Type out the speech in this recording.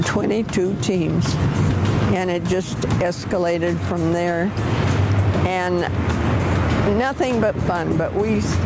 22 teams, and it just escalated from there. And nothing but fun, but we